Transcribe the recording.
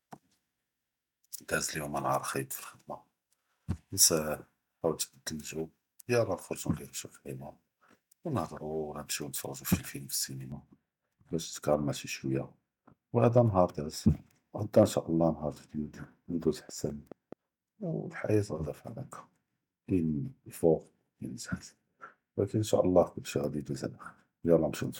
דאז ליוומא נהאר חאיב פי אלח’דמה נסתו נשא ח’אול תבדל אלג’ו, יאללה נחרגו להיה נושוף לימה ונהדרו וענמשיו נתפרג’ו פי פילם פי סינמה באש תקאלמא שי שוייה, ו האד נהאר דאז וגדא אינשאאללה נהאר חדש ידוז חסן ואלחיאה גאדה פברכה לין פוק לין תחת אבל אינשאאללה כולשי גאידוז עלא חיר, יאללה נמשיו